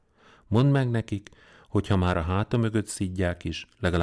Mondd meg nekik, hogy ha már a háta mögött szidják is, legalább